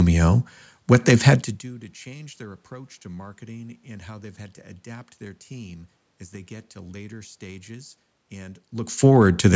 Illumio, what they've had to do to change their approach to marketing, and how they've had to adapt their team as they get to later stages and look forward to